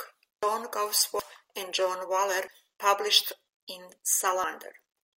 John Gawsworth and John Waller published in "Salamander".